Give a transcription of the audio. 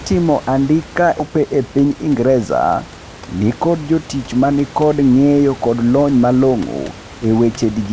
timo andika lope e piny ingereza nikod jotich manikod ng'eyo kod lony malong'o e weche